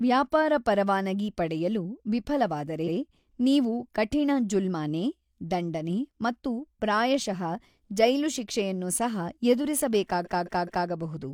ವ್ಯಾಪಾರ ಪರವಾನಗಿ ಪಡೆಯಲು ವಿಫಲವಾದರೆ ನೀವು ಕಠಿಣ ಜುಲ್ಮಾನೆ, ದಂಡನೆ ಮತ್ತು ಪ್ರಾಯಶಃ ಜೈಲು ಶಿಕ್ಷೆಯನ್ನು ಸಹ ಎದುರಿಸಬೇಕಾಗಬಹುದು.